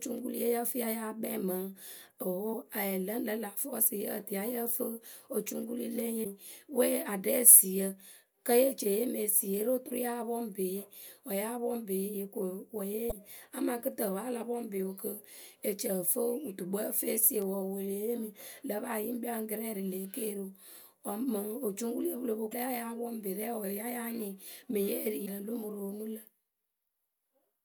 ocuŋkului ye yǝ fǝ ya yáa kpɛŋ mǝ ŋlǝŋlǝ lǎ force yǝ tɨ ya yǝ́ǝ fǝocuŋkukui le mǝ. We aɖɛ esiyǝ kǝ́ ye ce yee mǝ esiye rǝ oturu ya pɔŋpɩɩ. Wǝ́ ya pɔŋpɩ yǝ ko wǝ́ ye mǝ amaa kɨtǝǝwe a la pɔŋpɩ wǝ kɨ kɨ e ci ǝ fǝ wutukpǝ ǝ fǝ e sie wǝǝ, wǝ le yeemi. ŋlǝ̈ paa yǝ ŋ kpii angrai rǝ lě keeriu. Wǝ́ mǝŋ ocuŋkuluye pǝ lo po lǝ̈ ya yáa pɔŋpɩ rɛwǝ ya yáa nyɩŋ mǝŋ ye ri lɛrǝ lǝ mǝ roonu lǝ̈.